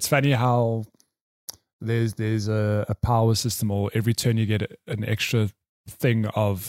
it's funny how there's there's a, a power system or every turn you get an extra thing of